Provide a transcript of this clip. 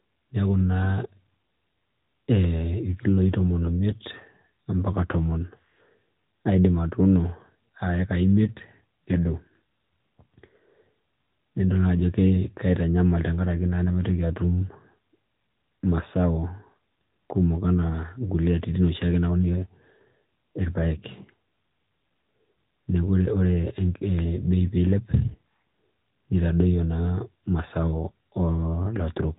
neeku naa ee irkiloi tomon omiet mpaka tomon aidim atuuno aa iyekai imiet nedou Nidol naajo kaitanyamal tengaraki naa nemaitoki atum imasaa kumok enaa ngulie atitin oshi ake naunie ilpaek neeku ore bei piilep nitadoyio naa masao olaturok